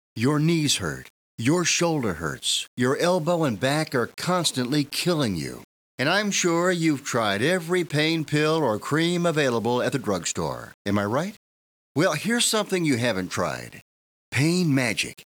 Your knees hurt. Your shoulder hurts. Your elbow and back are constantly killing you. And I'm sure you've tried every pain pill or cream available at the drugstore. Am I right? Well, here's something you haven't tried Pain Magic.